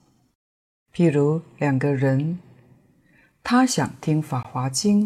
譬如两个人，他想听《法华经